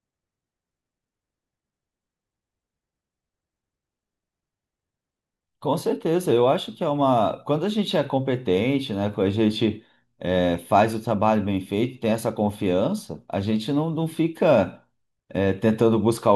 Com certeza, eu acho que é uma. Quando a gente é competente, né? Quando a gente é, faz o trabalho bem feito, tem essa confiança, a gente não, não fica é, tentando buscar